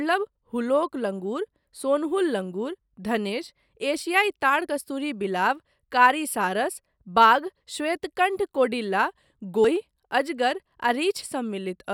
दुर्लभ हुलॉक लंगूर, सोनहुल लंगूर, धनेश, एशियाई ताड़ कस्तूरी बिलाव, कारी सारस, बाघ, श्वेतकण्ठ कौड़िल्ला, गोहि, अजगर आ रीछ सम्मलित